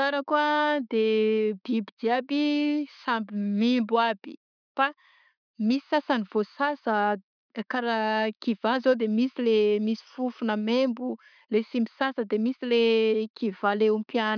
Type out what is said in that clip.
a de biby jiaby samby membo aby fa misy sasany vaosasa karaha kivà zao de misy le misy fofona membo le sy misasa de misy le kivà le ompiagna